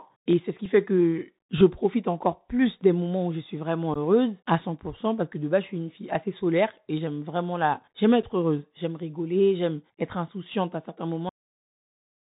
Et c'est ce qui fait que je profite encore plus des moments où je suis vraiment heureuse à 100% parce que de base, je suis une fille assez solaire et j'aime vraiment la, j'aime être heureuse, j'aime rigoler, j'aime être insouciante à certains moments,